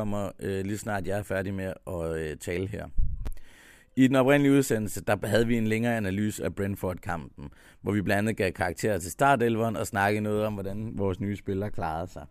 kommer øh, lige snart jeg er færdig med at øh, tale her. I den oprindelige udsendelse, der havde vi en længere analyse af Brentford-kampen, hvor vi blandt andet gav karakterer til startelveren og snakkede noget om, hvordan vores nye spillere klarede sig.